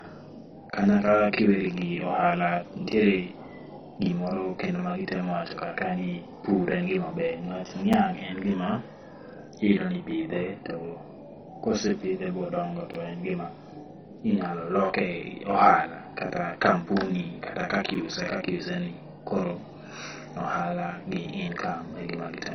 Kanyakla kiweri gi ohala nitiere gimoro kendo ma gitemo wacho kar kae ni pur e gima ber niwach niang' en gima iyudo nipidhe to kosepidhe bodongo to en gima inyalo loke ohala kata kampuni kata kaki iuse kaki iuse ni. Koro ohala gi income e gima gitemo